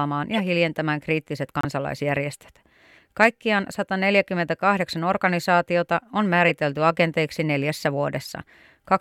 ja hiljentämään kriittiset kansalaisjärjestöt. Kaikkiaan 148 organisaatiota on määritelty agenteiksi neljässä vuodessa.